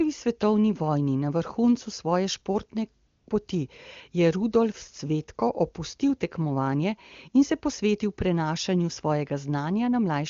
svetovni vojni, na vrhuncu svoje športne poti, je Rudolf Cvetko opustil tekmovanje in se posvetil prenašanju svojega znanja na mlajše